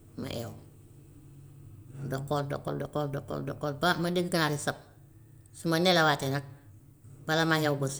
ma eewu di xool, di xool, di xool, di xool, di xool ba ma dégg ganaar yi sab, su ma nelawaatee nag balaa maa yeewu bët